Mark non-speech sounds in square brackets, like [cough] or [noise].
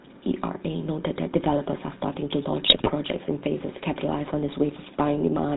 [noise] E R A noted that developers are starting to launch their projects in phases capitalise on this wave of buying demand